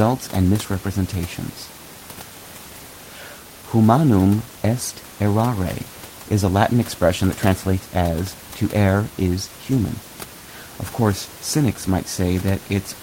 and misrepresentations. Humanum est errare is a Latin expression that translates as to err is human. Of course, cynics might say that it's